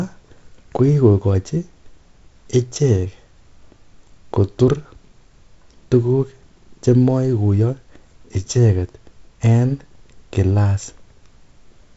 ko kikokochi ichek kotur tukuk chemokuyo icheket en kilas,